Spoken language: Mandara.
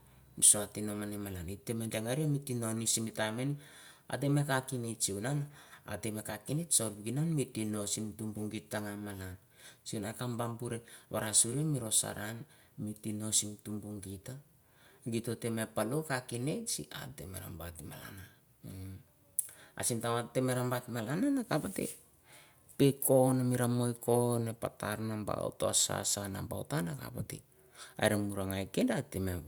Sahteh mahni malan giteh bah dangereh mi kinoh nist time meneh ateh mi cah cinisth. Hateh mi cah cinisth sey whou nan sehbunon tangnan malan. Senah, senah, sehcah bambureh wara sureh mi rosh haran, mi tinoh seh tumbuh gitah. Gitah, teh meh poloh cah cinisth ah teh meh mahrana bahta malana. Ah sim time ah gitoh marahn baht malanah ah kapha teh, geh coh, ah moroh moi coh nah puttar nambaut, oh shasha nambaut han hare yeh. Hareh murrah gai kindeh hteh